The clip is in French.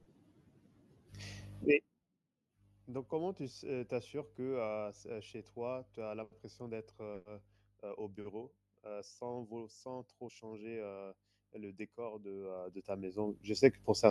Et Donc, comment tu s- euh, t'assures que euh, s- euh, chez toi, tu as l'impression d'être euh, euh, au bureau euh, sans, vo- sans trop changer euh, le décor de, euh, de ta maison? Je sais que pour